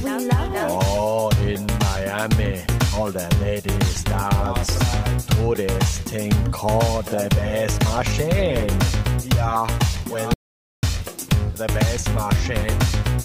Lady Stars, this thing called the best machine. Yeah, we The best machine.